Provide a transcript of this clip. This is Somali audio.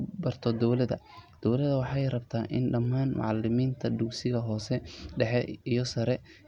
barto. Dowladda waxay rabtaa in dhammaan macallimiinta dugsiyada hoose, dhexe iyo sare ay